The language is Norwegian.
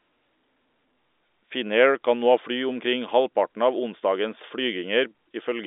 Finnair kan nå fly omkring halvparten av onsdagens flyginger, ifølge